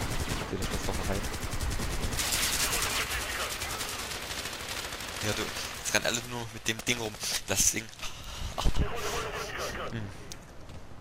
Den ich das doch rein. Ja, du, jetzt rennen alle nur mit dem Ding rum. Das Ding hm.